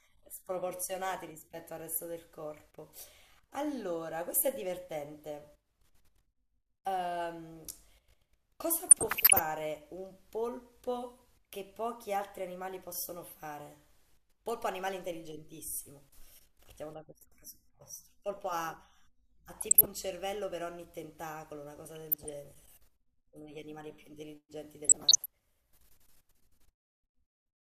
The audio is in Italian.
sproporzionati rispetto al resto del corpo. Allora, questo è divertente. Ehm, cosa può fare un polpo che pochi altri animali possono fare? Polpo è un animale intelligentissimo. Partiamo da questo presupposto. Polpo ha, ha tipo un cervello per ogni tentacolo, una cosa del genere. Uno degli animali più intelligenti del mare.